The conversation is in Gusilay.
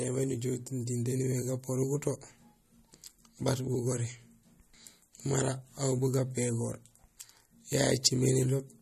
téyléén nujoow utiiŋ taan umimé gapoor uguto bat gugori mara aw bu gapégoor. Yayé écimé nirok